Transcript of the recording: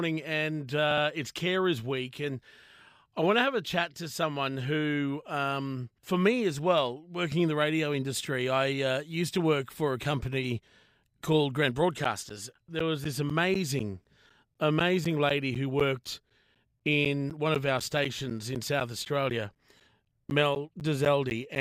morning and uh, it's Carers Week. And I want to have a chat to someone who, um, for me as well, working in the radio industry, I uh, used to work for a company called Grant Broadcasters. There was this amazing, amazing lady who worked in one of our stations in South Australia, Mel Dzelde.